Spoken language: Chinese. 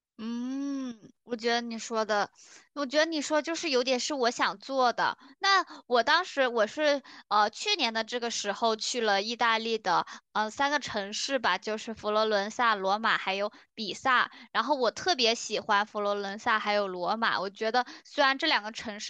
嗯，我觉得你说的，我觉得你说就是有点是我想做的。那我当时我是呃去年的这个时候去了意大利的呃三个城市吧，就是佛罗伦萨、罗马还有比萨。然后我特别喜欢佛罗伦萨还有罗马，我觉得虽然这两个城市